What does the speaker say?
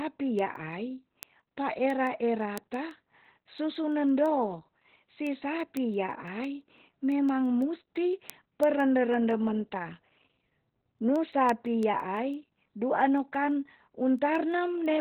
sapi yaai pa era era ta susu nendo si sapi yaai memang musti pe rende rende menta nu sapi yaai dua nokan untarnem ne